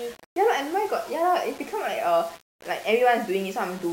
ya lah and why got ya lah and it become like uh like everyone is doing it so I'm do